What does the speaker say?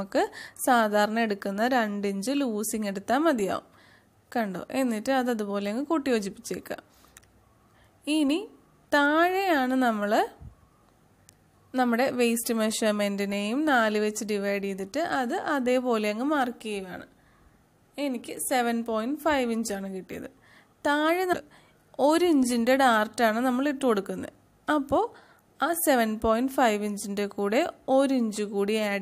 നമുക്ക് സാധാരണ എടുക്കുന്ന രണ്ട് ഇഞ്ച് ലൂസിങ് എടുത്താൽ മതിയാവും കണ്ടോ എന്നിട്ട് അത് അതുപോലെ അങ്ങ് കൂട്ടി യോജിപ്പിച്ചേക്കുക ഇനി താഴെയാണ് നമ്മൾ നമ്മുടെ വേസ്റ്റ് മെഷർമെൻറ്റിനെയും നാല് വെച്ച് ഡിവൈഡ് ചെയ്തിട്ട് അത് അതേപോലെ അങ്ങ് മാർക്ക് ചെയ്യുകയാണ് എനിക്ക് സെവൻ പോയിൻറ്റ് ഫൈവ് ഇഞ്ചാണ് കിട്ടിയത് താഴെ ഒരു ഇഞ്ചിൻ്റെ ഡാർട്ടാണ് നമ്മൾ ഇട്ട് കൊടുക്കുന്നത് അപ്പോൾ ആ സെവൻ പോയിൻറ്റ് ഫൈവ് ഇഞ്ചിൻ്റെ കൂടെ ഒരു ഇഞ്ച് കൂടി ആഡ്